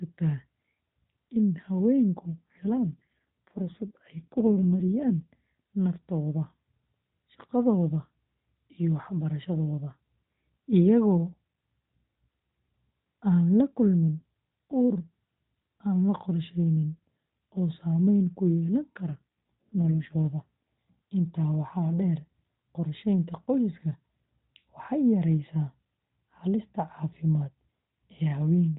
geysata in hawenku helan fursad eey ku hormariyan naftooda shaqadhodaa iyo waxbarashadhoda iyaago aan la kulmin uur ama qorsheynin oo sameyn kuyelan karo naftoda intaa waxa deer qorsheyta qoyska waxey yariysa halista cafimaad hawenka